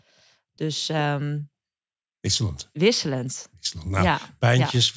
Dus. Ehm, wisselend. Wisselend. Nou, ja. pijntjes,